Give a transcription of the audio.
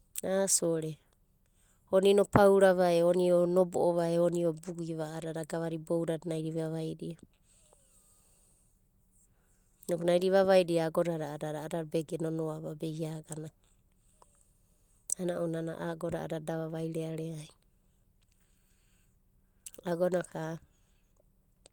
ai sore onina opaurave e oni onobo'o va e oni obugiva a'adada gavada boudadai naida ivavaidia. Inoku naida ivavaidia agodada a'adada be ge nonoa va be ia agana. Ana ounanai a'a agoda a'adada da vavairearea venida. Agona ka